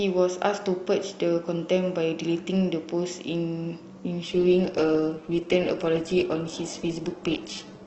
was asked to purge the contempt by deleting the post in issuing a written apology on his Facebook page